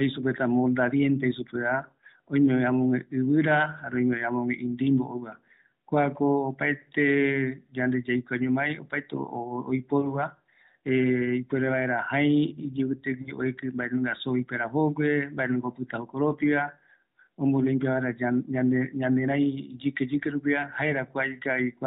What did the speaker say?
yoekɨ vaera mbae opɨta ñanerai ipaü rupiva, pipevi yaeki yaikua oime ñanoi yave ñaneraïre,